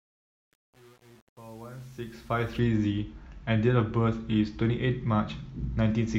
S zero eight four one six five three Z and date of birth is twenty eight March nineteen